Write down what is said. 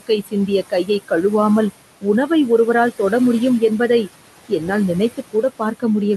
மூக்கைச் சிந்திய கையைக் கழுவாமல் உணவை ஒருவரால் தொடமுடியும் என்பதை என்னால் நினைத்துக்கூடப் பார்க்க